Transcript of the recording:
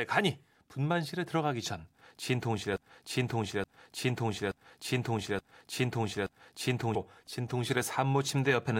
가니 분만실에 들어가기 전 진통실에서 그리고 진통실의 산모 침대 옆에는